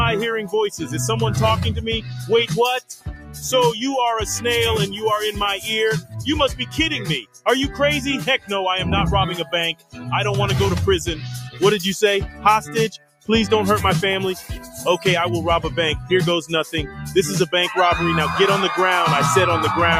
I hearing voices? Is someone talking to me? Wait, what? So you are a snail and you are in my ear? You must be kidding me. Are you crazy? Heck no, I am not robbing a bank. I don't want to go to prison. What did you say? Hostage? Please don't hurt my family. Okay, I will rob a bank. Here goes nothing. This is a bank robbery. Now get on the ground. I said on the ground.